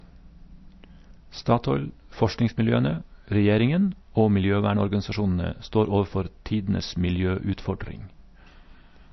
Statoil, forskningsmiljøene, regjeringen og miljøvernorganisasjonene står overfor tidenes miljøutfordring.